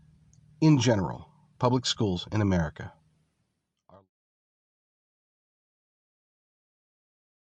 In general, public schools in America are lost. Are there some that have not been lost? Are there some